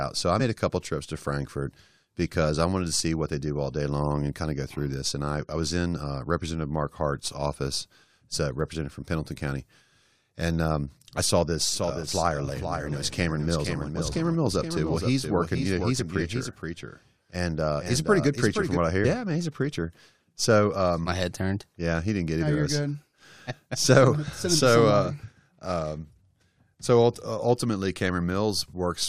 out. So I made a couple trips to Frankfort because I wanted to see what they do all day long and kind of go through this. And I, I was in uh, Representative Mark Hart's office. It's a representative from Pendleton County. And um, I saw this uh, flyer laying there, and it was Cameron Mills. I'm like, what's Cameron Mills up to? Well, he's working, you know, he's a preacher. And uh, he's a pretty good preacher from what I hear. Yeah, man, he's a preacher. So um, my head turned. Yeah, he didn't get either no, you're Good. So, so uh, um, so uh, ultimately, Cameron Mills works.